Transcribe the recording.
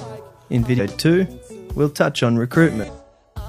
In video 2, we'll touch on recruitment.